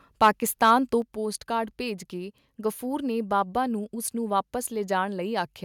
ਪਾਕਿਸਤਾਨ ਤੋਂ ਪੋਸਟਕਾਰਡ ਭੇਜ ਕੇ ਗ਼ਫੂਰ ਨੇ ਬਾਬਾ ਨੂੰ ਉਸ ਨੂੰ ਵਾਪਸ ਲਿਜਾਣ ਲਈ ਆਖਿਆ.